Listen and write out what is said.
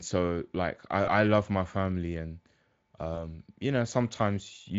so, like, I, I love my family, and um, you know, sometimes you